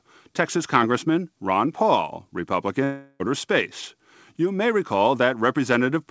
Texas Congressman Ron Paul, Republican, Outer Space. You may recall that Representative